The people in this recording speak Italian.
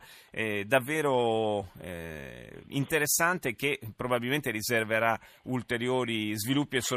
eh, davvero eh, interessante che probabilmente riserverà ulteriori sviluppi e